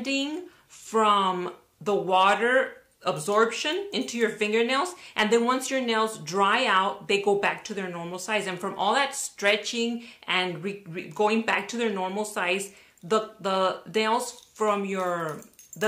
from the water absorption into your fingernails. And then once your nails dry out, they go back to their normal size. And from all that stretching and going back to their normal size, the, the nails from your the